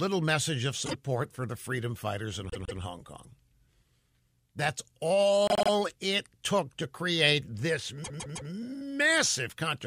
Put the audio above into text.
little message of support for the freedom fighters in Hong Kong. That's all it took to create this massive